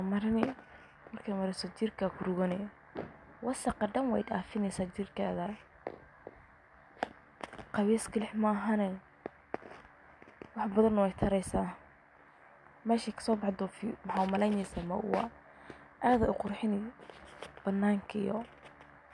marini marka marisit jirka kuruqani wasaqa daan waydafineysa jirkadha. Qawees kalii maahane wax badhan na waytareysa mesha kasobaxdo mxaa umaleynesa maua aad aay uqurxini banaka iyo